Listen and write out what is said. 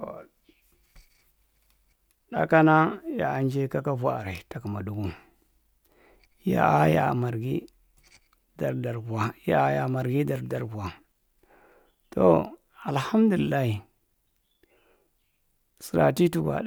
Tow tlakana yaanjay kaka’vwa’aray takumadugu yaa yaamargi dar dar vwa yaa’yumargi dar darvwa tow alahamdullai suraa titukwa